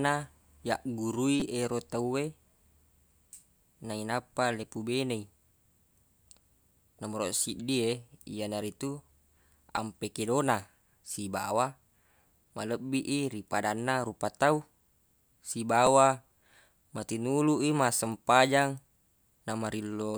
yaggurui yero tawwe nainappa le pubenei nomoroq seddie yanaritu ampe kedona sibawa malebbi i ri padanna rupa tau sibawa matinuluq massempajang namarilludoangeng